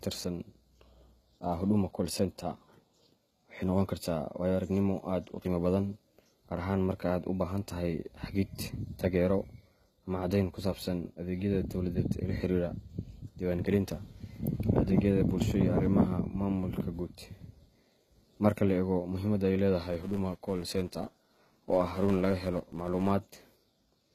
tirsan Huduma Call Centre waxay noqon kartaa waayo-aragnimo aad u qiimo badan, gaar ahaan marka aad u baahan tahay hagid, taageero, ama caddeyn ku saabsan adeegyada dowladeed ee la xiriira diiwaangelinta, adeegyada bulshada, iyo arrimaha maamulka guud. Marka la eego muhiimadda ay leedahay Huduma Call Centre oo ah xarun laga helo macluumaad